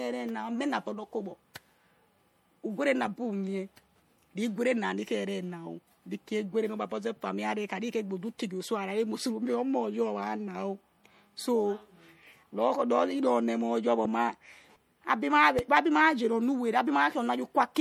ere na ane na be onor ko ogbor who guwere na bu mieh ri gu were nani khe re nao rikhi gu were nor va re va meh are khare ikhe gbudu tigie utso ya rari muslimi omoh oghima yours anao so rukhi re ru obeh emo your o abi ma ye ri onu wereh abi ma khi onu kuwaki